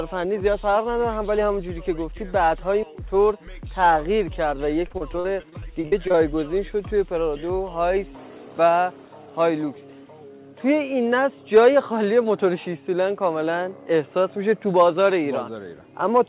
فنی زیاد فرق نداره هم ولی جوری که گفتی بعد این موتور تغییر کرد و یک موتور دیگه جایگزین شد توی پرادو هایس و لوکس توی این نسل جای خالی موتور 6 کاملا احساس میشه تو بازار ایران. بازار ایران. اما